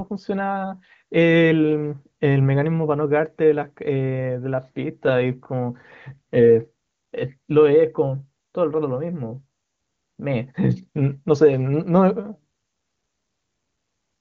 funcionaba el, el mecanismo para no caerte de las, eh, de las pistas y como eh, eh, lo es como todo el rato lo mismo. Me, no sé, no,